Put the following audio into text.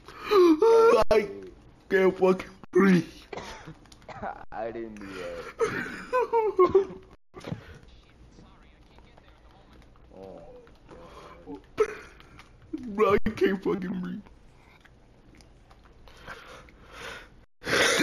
I can't fucking breathe. I didn't do that. Bro, I can't fucking breathe.